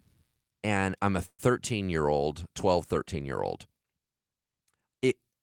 And I'm a 13 year old, 12, 13 year old